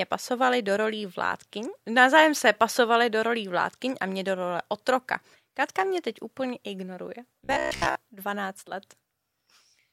pasovali do rolí vládkyň. Navzájem se pasovali do rolí vládkyň a mě do role otroka. Katka mě teď úplně ignoruje. Verča, 12 let